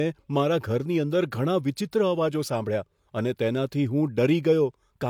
મેં મારા ઘરની અંદર ઘણા વિચિત્ર અવાજો સાંભળ્યા અને તેનાથી હું ડરી ગયો